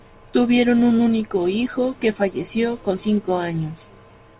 Tuvieron un único hijo que falleció con cinco años.